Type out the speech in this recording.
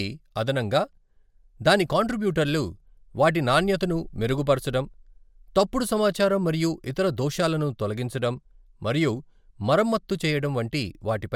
అదనంగా, దాని కంట్రిబ్యూటర్లు వాటి నాణ్యతను మెరుగుపరచడం, తప్పుడు సమాచారం మరియు ఇతర దోషాలను తొలగించడం మరియు మరమ్మత్తు చేయడం వంటి వాటిపై